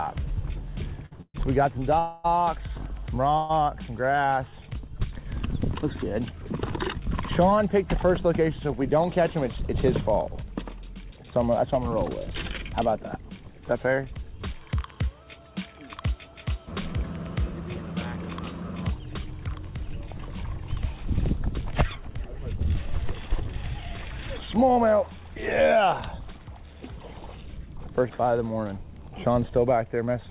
So we got some docks, some rocks, some grass. Looks good. Sean picked the first location, so if we don't catch him, it's, it's his fault. So I'm, that's what I'm gonna roll with. How about that? Is that fair? Smallmouth, yeah. First bite of the morning. Sean's still back there messing